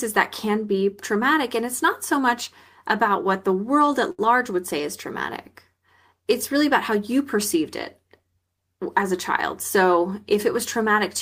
that can be traumatic, and it's not so much about what the world at large would say is traumatic it's really about how you perceived it as a child. So if it was traumatic to